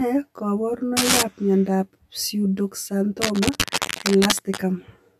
nee kabarunoik ap miondoop pseudoxanthoma elastikam?